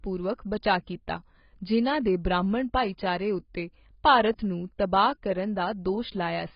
ਬਚਾਅ ਕੀਤਾ ਜਿਨ੍ਹਾਂ ਨੇ ਬ੍ਰਾਹਮਣ ਭਾਈਚਾਰੇ ਉੱਤੇ ਭਾਰਤ ਨੂੰ ਤਬਾਹ ਕਰਨ ਦਾ ਦੋਸ਼ ਲਾਇਆ